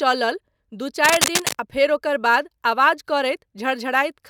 चलल, दू चारि दिन आ फेर ओकर बाद आवाज करैत झड़झड़ाइत